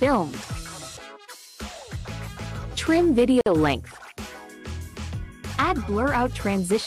filmed. Trim video length. Add blur out transition